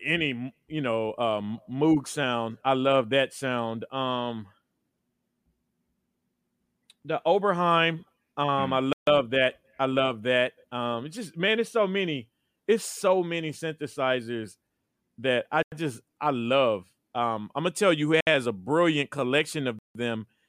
any you know um, Moog sound. I love that sound. Um, the Oberheim. Um, hmm. I love that. I love that. Um, it's just man, it's so many. It's so many synthesizers that I just I love. Um, I'm gonna tell you who has a brilliant collection of them